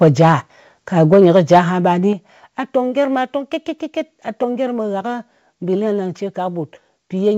pò ja! Go nyɨ kɨ jɨ aha ɓa ni, a tong gyerm ɓa tong ket-ket-ket-ket. A tong gyerm ɓe gha kɨ mbì leng-leng ce ka kɨɓut. Mpì ye